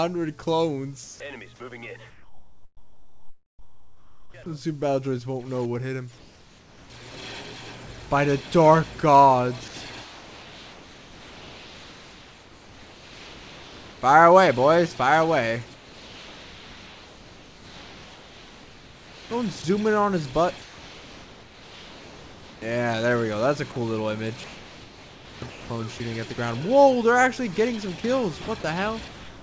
hundred clones. Enemies moving in. Those super battle droids won't know what hit him. By the dark gods. Fire away, boys. Fire away. Don't zoom in on his butt. Yeah, there we go. That's a cool little image bunch of clones shooting at the ground. Whoa, they're actually getting some kills. What the hell?